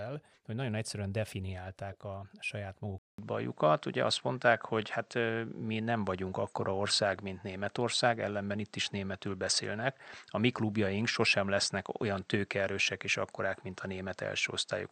el, hogy nagyon egyszerűen definiálták a saját maguk futballjukat. Ugye azt mondták, hogy hát mi nem vagyunk akkora ország, mint Németország, ellenben itt is németül beszélnek. A mi klubjaink sosem lesznek olyan tőkeerősek és akkorák, mint a német első osztályú